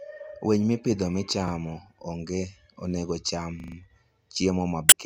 Winy mopidhi michamo onego ocham chiemo maber